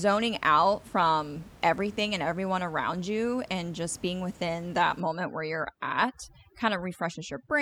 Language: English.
zoning out from everything and everyone around you and just being within that moment where you're at kind of refreshes your